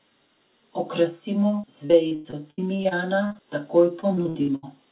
Okrasimo z vejico timijana, takoj ponudimo.